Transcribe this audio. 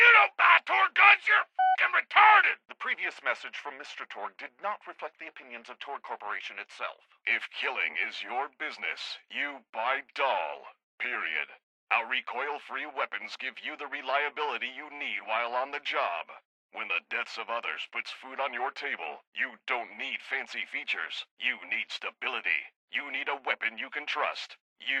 don't buy Torgue guns, you're f***ing retarded! The previous message from Mr. Torgue did not reflect the opinions of Torgue Corporation itself. If killing is your business, you buy Dahl. Period. Our recoil-free weapons give you the reliability you need while on the job. When the deaths of others puts food on your table, you don't need fancy features. You need stability. You need a weapon you can trust. You